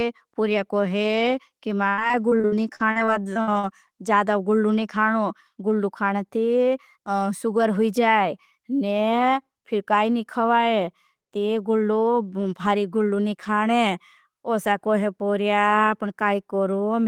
पुर्या कोहे। कि मैं गुल्लू नी खाने वाद जादा गुल्लू नी खानो गुल्लू खाने ती सुगर। हुई जाए ने फिर काई नी खवाए ती गुल्लू भारी गुल्लू नी खाने उसा। कोहे पुर्या पन काई कोरू